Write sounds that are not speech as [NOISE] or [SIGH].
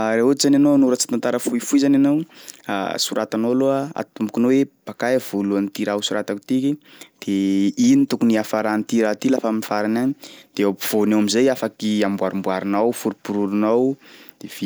ohatsy zany ianao hanoratsy tantara fohifohy zany ianao [HESITATION] soratanao aloha atombokinao hoe bakaia voalohany ty raha ho soratako tiky de ino tokony iafaran'ity raha ty lafa am'farany agny de eo am-povoany eo am'zay afaky amboarimboarinao, forofoporoninao de